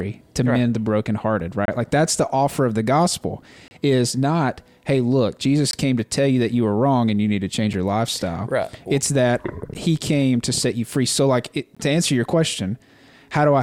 free, to right. mend the brokenhearted, right? Like that's the offer of the gospel is not, hey, look, Jesus came to tell you that you were wrong and you need to change your lifestyle. Right. It's that he came to set you free. So, like, it, to answer your question, how do I